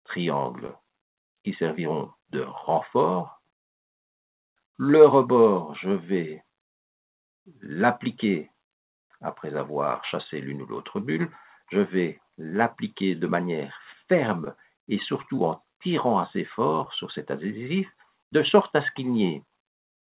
triangles serviront de renfort. Le rebord, je vais l'appliquer après avoir chassé l'une ou l'autre bulle. Je vais l'appliquer de manière ferme et surtout en tirant assez fort sur cet adhésif, de sorte à ce qu'il n'y ait